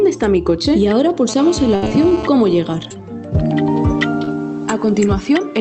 está mi coche? Y ahora pulsamos en la opción ¿Cómo llegar? A continuación,